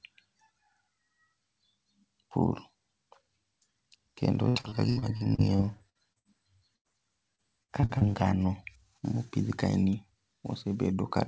pur kendo chal kagima ging'iyo kaka ngano mopidh kaeni osebedo ka